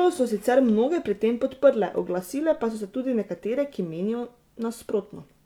so sicer mnoge pri tem podprle, oglasile pa so se tudi nekatere, ki menijo nasprotno.